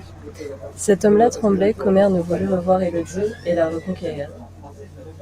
Cet homme-là tremblait qu'Omer ne voulût revoir Élodie, et la reconquérir.